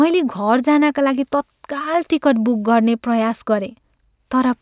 मैले घर जानका लागि तत्काल टिकट बुक गर्ने प्रयास गरेँ तर